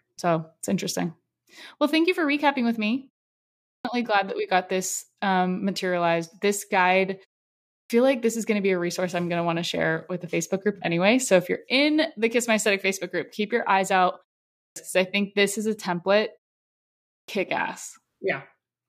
So it's interesting. Well, thank you for recapping with me. Definitely glad that we got this um, materialized. This guide feel like this is going to be a resource I'm going to want to share with the Facebook group anyway. So if you're in the Kiss My Aesthetic Facebook group, keep your eyes out for because I think this is a template kick ass. Yeah.